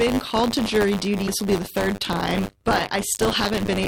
been called to jury duty. This will be the third time, but I still haven't been